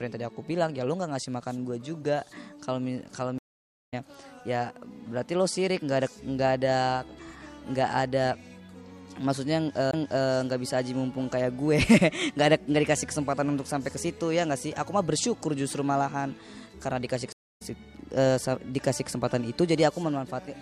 yang tadi aku bilang ya lo nggak ngasih makan gue juga kalau kalau misalnya ya berarti lo sirik nggak ada nggak ada nggak ada maksudnya eh, nggak uh, bisa aji mumpung kayak gue nggak ada nggak dikasih kesempatan untuk sampai ke situ ya nggak sih aku mah bersyukur justru malahan karena dikasih uh, dikasih kesempatan itu jadi aku memanfaatkan